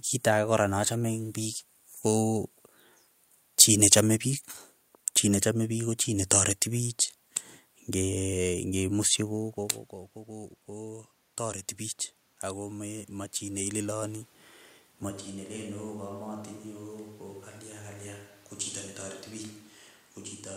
kita ake kora nachame eng' piik ko chii nechame piik, chii nechame piik ko chii netareti piich ng'e ng'emuschi ko- ko- ko- ko kotareti piich, ako me machi neililoni machi neleen ooh kamatinye ooh kokalya kalya, kochito netareti piich, kochito